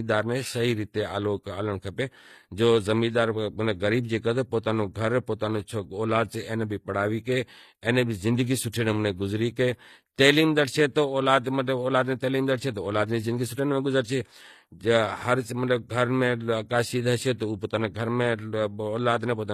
ریو۔ تعلیم زڑشے تو اولاد نی زندگی سوٹھے نمونے